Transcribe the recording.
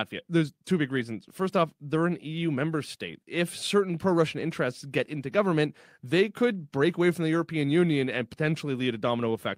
Latvia? There's two big reasons. First off, they're an EU member state. If certain pro Russian interests get into government, they could break away from the European Union and potentially lead a domino effect